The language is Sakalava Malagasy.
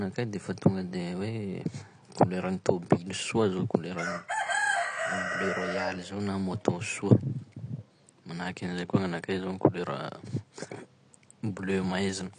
aminakay de fa tonga de hoe koleran'ny tômbily soa zao kolera bleu royale zao na moto soa, manahaky an'izay koa gn'anakay zao am' kolera aa bleu maizina.